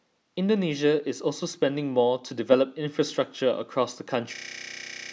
Indonesia is also spending more to develop infrastructure across the country